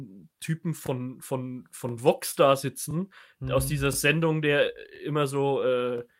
Typen von, von, von Vox da sitzen, mhm. aus dieser Sendung, der immer so äh,